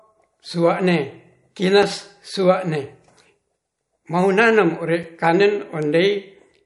sua'ne kinas sua'ne maunanam ore kanen ondey